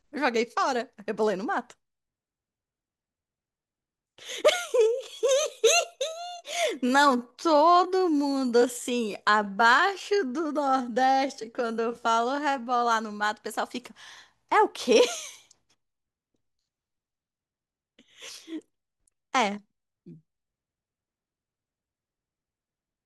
Joguei fora, rebolei no mato. Não, todo mundo assim, abaixo do Nordeste, quando eu falo rebolar no mato, o pessoal fica, é o quê? É,